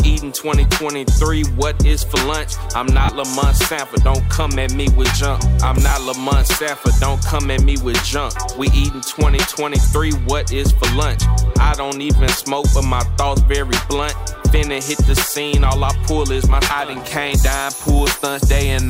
eating 2023, what is for lunch? I'm not Lamont Sanford, don't come at me with junk. I'm not Lamont Sanford, don't come at me with junk. We eating 2023, what is for lunch? I don't even smoke, but my thoughts very blunt finna hit the scene, all I pull is my hiding cane. Dying pool stunts day and